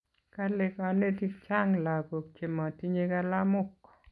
kale kanetik chang lakok che matinye kalamok